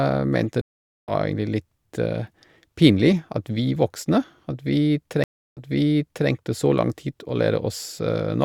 mente var egentlig litt pinlig at vi voksne, at vi trengte så lang tid å lære oss